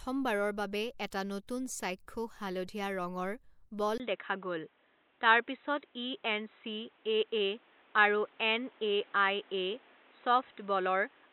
প্ৰথমবাৰৰ বাবে এটা নতুন চাক্ষুষ হালধীয়া ৰঙৰ বল দেখা গ'ল তাৰ পিছত ই এন চি এ এ আৰু এন এ আই এ ছফ্টবলৰ